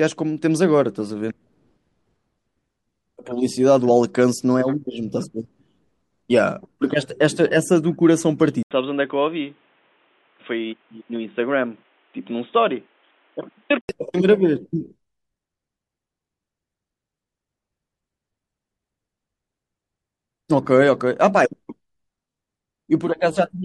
como temos agora, estás a ver? A publicidade, o alcance não é o mesmo, estás a ver? Yeah. Porque esta, esta, essa do coração partido, sabes onde é que eu a ouvi? Foi no Instagram, tipo num story. É a primeira vez. é a primeira vez. Ok, ok. Ah, pá, eu por acaso já tinha